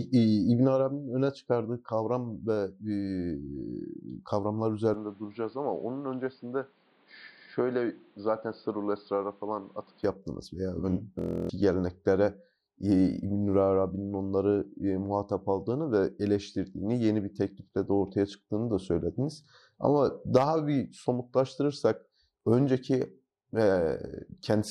e, İbn Arabi'nin öne çıkardığı kavram ve e, kavramlar üzerinde duracağız ama onun öncesinde şöyle zaten sırrul esrara falan atıf yaptınız veya ön, önceki geleneklere e, İbn Arabi'nin onları muhatap aldığını ve eleştirdiğini, yeni bir teklifle de ortaya çıktığını da söylediniz. Ama daha bir somutlaştırırsak önceki ve kendisi